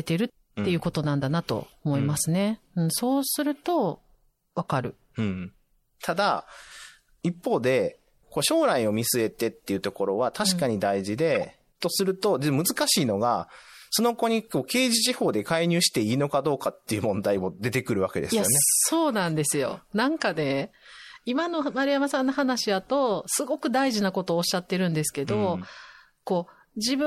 てるっていうことなんだなと思いますね。うんそうするとわかる。ただ、一方で、こう将来を見据えてっていうところは確かに大事で、うん、とすると、難しいのが、その子にこう刑事司法で介入していいのかどうかっていう問題も出てくるわけですよね。そうなんですよ。なんかね、今の丸山さんの話やと、すごく大事なことをおっしゃってるんですけど、うん、こう、自